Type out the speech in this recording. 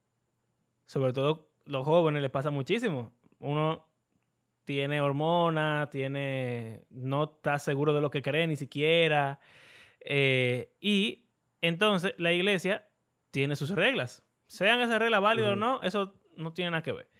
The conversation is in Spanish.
Sobre todo los jóvenes les pasa muchísimo. Uno tiene hormonas, tiene, no está seguro de lo que cree ni siquiera. Eh, y entonces la iglesia tiene sus reglas. Sean esas reglas válidas o mm. no, eso no tiene nada que ver.